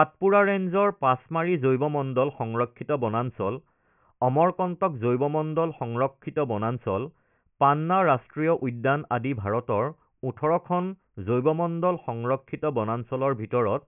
সাতপুৰা ৰেঞ্জৰ পাচমাৰী জৈৱমণ্ডল সংৰক্ষিত বনাঞ্চল, অমৰকন্তক জৈৱমণ্ডল সংৰক্ষিত বনাঞ্চল, পান্না ৰাষ্ট্ৰীয় উদ্যান আদি ভাৰতৰ ১৮খন জৈৱমণ্ডল সংৰক্ষিত বনাঞ্চলৰ ভিতৰত